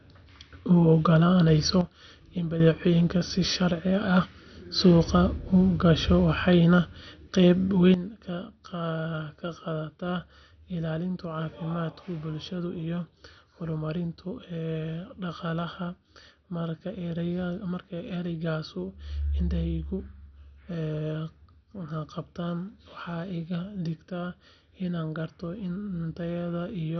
u ogolaanayso in badeecadoodu si sharci ah suuqa u gasho waxayna qeyb weyn ka qaadataa ilaalinta caafimaadka bulshada iyo horumarinta dhaqaalaha marka eraygaas indhahaygu qabtaan waxay iga dhigtaa inaan garto in tayada iyo